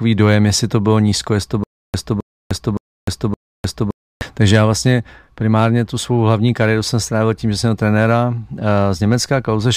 dojem, jestli to bylo nízko, jestli to bylo Takže já vlastně primárně tu svou hlavní kariéru jsem strávil tím, že jsem trenéra eh, z Německa, Klause